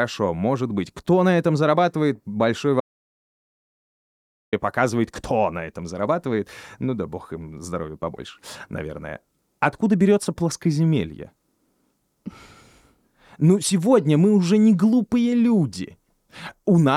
хорошо, может быть. Кто на этом зарабатывает, большой показывает, кто на этом зарабатывает. Ну да бог им здоровья побольше, наверное. Откуда берется плоскоземелье? Но «Ну, сегодня мы уже не глупые люди. У нас